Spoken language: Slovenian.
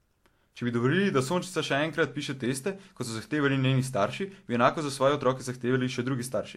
Če bi dovolili, da Sončnica še enkrat piše teste, kot so zahtevali njeni starši, bi enako za svoje otroke zahtevali še drugi starši.